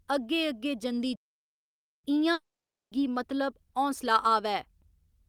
अग्गे अग्गे जंदी इ'यां मिगी मतलब हौसला आवै।